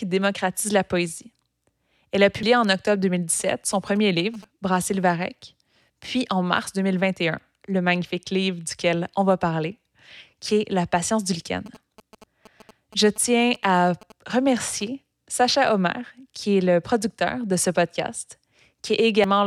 démocratisent la poésie. Elle a publié en octobre 2017 son premier livre, Brasser le varec, puis en mars 2021, le magnifique livre duquel on va parler, qui est La patience du lichen. Je tiens à remercier Sacha Omer, qui est le producteur de ce podcast, qui est également